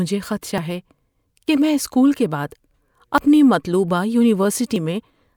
مجھے خدشہ ہے کہ میں اسکول کے بعد اپنی مطلوبہ یونیورسٹی میں